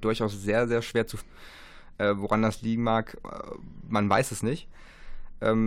durchaus sehr, sehr schwer zu Äh, woran das liegen mag, äh, man weiß es nicht.